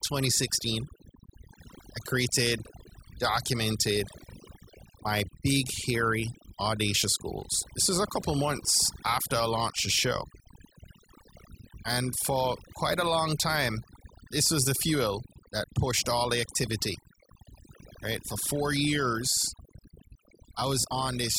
2016. I created and documented my big, hairy, audacious goals. This is a couple months after I launched the show. And for quite a long time, this was the fuel that pushed all the activity. Right? For four years, I was on this